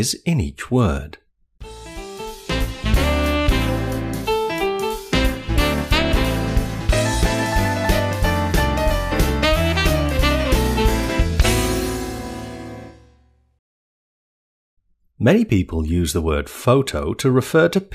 in each word. Many people use the word photo to refer to